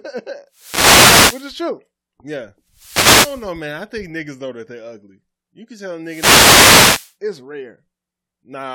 Which is true. Yeah. I don't know, man. I think niggas know that they ugly. You can tell a nigga know when they ugly. It's rare. Nah,